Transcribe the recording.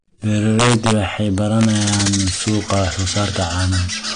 Beeraleydu waxay baranayaan suuqa wax-soo-saarka caanaha.